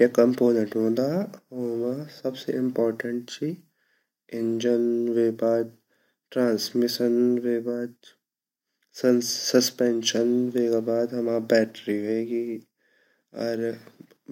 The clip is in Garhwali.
या कॉम्पोनेन्ट वोन्दा वेमा सबसे इम्पोर्टेन्ट ची इंजन वेगा बाद ट्रांसमिशन वेगा बाद सस्पेंशन अर वेगा बाद हमा बैटरी वेगि अर